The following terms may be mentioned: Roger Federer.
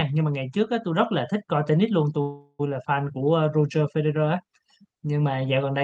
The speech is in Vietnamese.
nha nhưng mà ngày trước á, tôi rất là thích coi tennis luôn tôi là fan của ờ, Roger Federer á. nhưng mà dạo gần đây